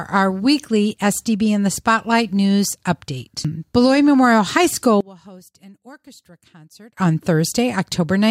our weekly SDB in the Spotlight news update. Beloit Memorial High School will host an orchestra concert on Thursday, October